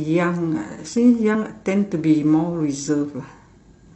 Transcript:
young ah since young I tend to be more reserved lah